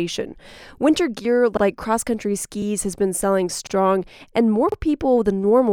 Winter gear like cross country skis has been selling strong, and more people than normal